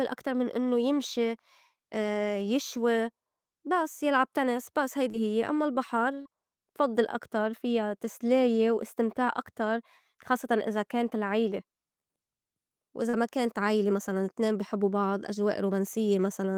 أكتر من إنّو يمشي، يشوي، بس يلعب تنس، بس هيدي هيّ. أمّا البحر بفضّل أكتر فيا تسلايه واستمتاع أكتر خاصّتاً إذا كانت العيلة. وإذا ما كانت عيلة مسلاً أتنين بحبّه بعض أجواء رومانسيّة مسلاً